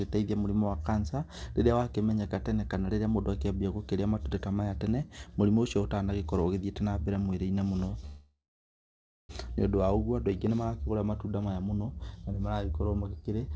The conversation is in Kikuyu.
magĩteithia mũrimũ wa cancer rĩrĩa wakĩmenyeka tene kana rĩrĩa mũndũ akĩambia gũkĩrĩa matunda ta maya tene mũrimũ ũcio ũtanagĩkorwo ũthiĩte na mbere mwĩrĩ-inĩ mũno. Nĩ ũndũ wa ũguo andũ aingĩ nĩ mara kĩgũra matunda maya mũno na nĩ maragĩkorwo magĩkĩrĩ